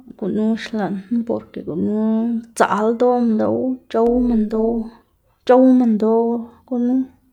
gunu xlaꞌndná porke gunu sdzaꞌl ldoꞌ minndoꞌwu c̲h̲ow minndoꞌwu, c̲h̲ow minndoꞌ gunu